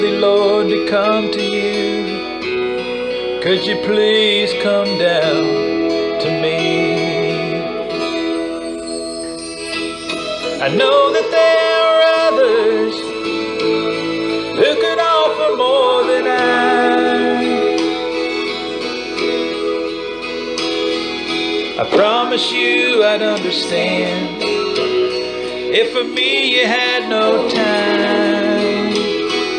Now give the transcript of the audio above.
Lord, to come to you. Could you please come down to me? I know that there are others who could offer more than I. I promise you I'd understand if for me you had no time.